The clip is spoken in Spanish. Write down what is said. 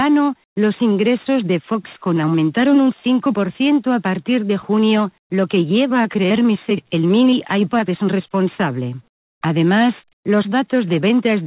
plano, los ingresos de Foxconn aumentaron un 5% a partir de junio, lo que lleva a creer mi el mini iPad es responsable. Además, los datos de ventas